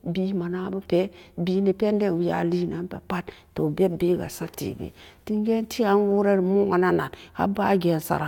Ben ma na bu pee beb bee ga sat tebee dem gee tee ga a ba gen saren